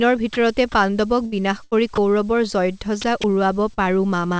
এদিনৰ ভিতৰতে পাণ্ডৱক বিনাশ কৰি কৌৰৱৰ জয়ধ্বজা উৰাব পাৰোঁ মামা!